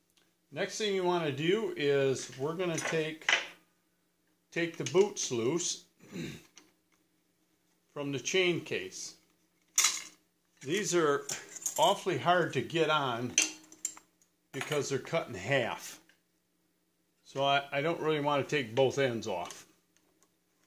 Next thing you want to do is we're going to take take the boots loose from the chain case. These are awfully hard to get on because they're cut in half. So I, I don't really want to take both ends off.